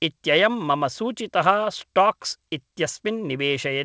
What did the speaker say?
इत्ययं मम सूचितः स्टाक्स् इत्यस्मिन् निवेशयति